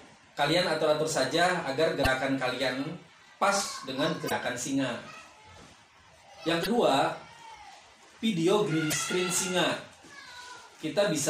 kalian atur-atur saja agar gerakan kalian pas dengan gerakan singa. Yang kedua, video green screen singa. Kita